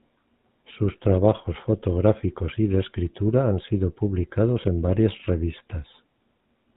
Sus trabajos fotográficos y de escritura han sido publicados en varias revistas.